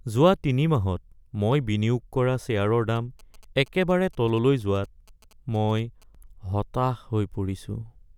যোৱা তিনিমাহত মই বিনিয়োগ কৰা শ্বেয়াৰৰ দাম একেবাৰে তললৈ যোৱাত মই হতাশ হৈ পৰিছো।